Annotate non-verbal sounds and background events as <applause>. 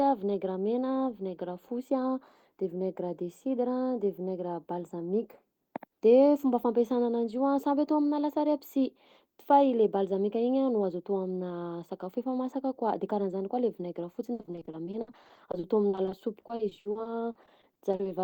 a vinaigra mena, vinaigra fosy a, de vinaigra de cidre a, de vinaigra balsamique. <noise> De fomba fampiasana ananjy io samy atao aminà lasary aby si, fa ilay balsamique igny a no azo atao aminà sakafo efa masaka koa, de karahan'zany koa le vinaigra fotsy na vinaigra mena, azo atao aminà lasopy koa izy io a, jareo i